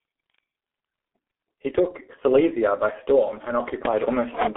He took Silesia by storm and occupied almost the